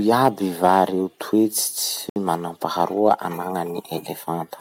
iaby va reo toetsy tsy manam-paharoa anagnan'ny elefanta?